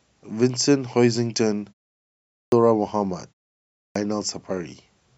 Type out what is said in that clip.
Vincent Hoisington Isadhora Mohamed Zainal Sapari